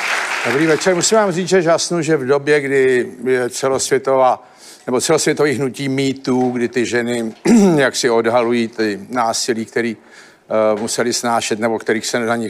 Dobrý večer. Musím vám říct, že žasnu, že v době, kdy je celosvětová nebo celosvětových hnutí mýtů, kdy ty ženy jak si odhalují ty násilí, který Eh, museli snášet nebo kterých se na nich